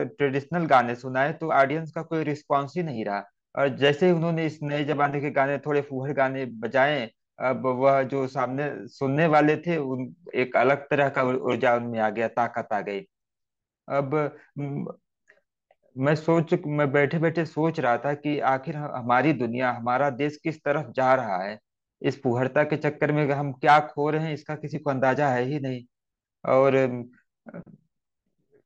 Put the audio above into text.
traditional गाने सुनाए तो ऑडियंस का कोई रिस्पॉन्स ही नहीं रहा और जैसे ही उन्होंने इस नए जमाने के गाने थोड़े फूहड़ गाने बजाए अब वह जो सामने सुनने वाले थे उन एक अलग तरह का ऊर- ऊर्जा उनमें आ गया ताकत आ गई अब म, मैं सोच मैं बैठे बैठे सोच रहा था कि आखिर ह- हमारी दुनिया हमारा देश किस तरफ जा रहा है इस फूहड़ता के चक्कर में हम क्या खो रहे हैं इसका किसी को अंदाजा है ही नहीं और